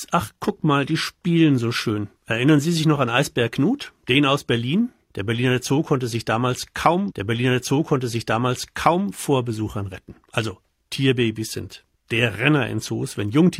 Ach, guck mal, die spielen so schön. Erinnern Sie sich noch an Eisbär Knut? Den aus Berlin? Der Berliner Zoo konnte sich damals kaum vor Besuchern retten. Also, Tierbabys sind der Renner in Zoos. Wenn Jungtiere